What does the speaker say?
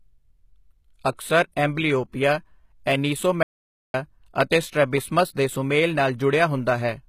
ਅਕਸਰ, amblyopia anisometropia ਅਤੇ strabismus ਦੇ ਸੁਮੇਲ ਨਾਲ ਜੁੜਿਆ ਹੁੰਦਾ ਹੈ।